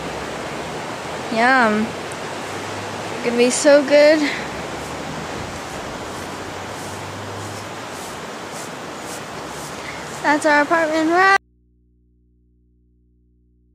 Yum. It's gonna be so good. That's our apartment right apartment,